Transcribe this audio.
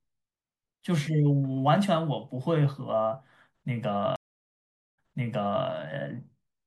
就是我完全我不会和那个呃